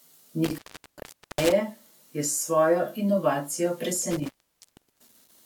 je s svojo inovacijo